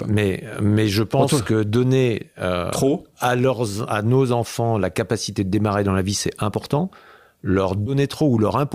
pas. Mais, euh, mais je pense que donner euh, Trop. À, à nos enfants la capacité de démarrer dans la vie, c'est important. Leur donner trop ou leur